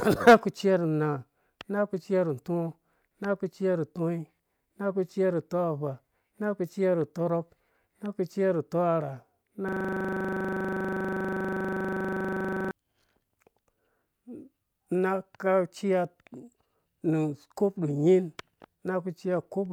unaka ciya nu unaa unaka ciya nu utɔɔ unaka ciya nu tɔnyi unaka ciya nu utɔvaa unaka ciya nu tɔrɔk unaka ciya nu tɔrha unaka unaka ciya kop unyin unaka ciya kop